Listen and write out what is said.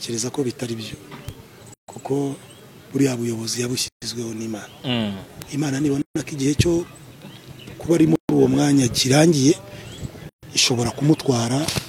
ntekereza ko bitari byo kuko buriya buyobozi yabushyizweho n'imana hmm. imana nibona ko igihe cyo kuba ari muri uwo mwanya kirangiye ishobora kumutwara